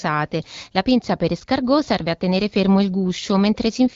posate. La pinza per escargot serve a tenere fermo il guscio, mentre si infila